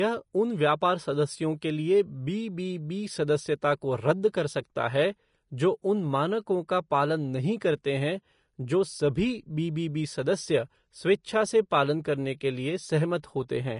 यह उन व्यापार सदस्यों के लिए बीबीबी सदस्यता को रद्द कर सकता है जो उन मानकों का पालन नहीं करते हैं जो सभी बी.बी.बी. सदस्य स्वेच्छा से पालन करने के लिए सहमत होते हैं।